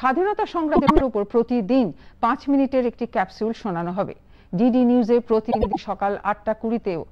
স্বাধীনতা সংগ্রামীদের উপর প্রতিদিন পাঁচ মিনিটের একটি ক্যাপসুল শোনানো হবে ডিডি নিউজে প্রতিদিন সকাল আটটা কুড়িতেও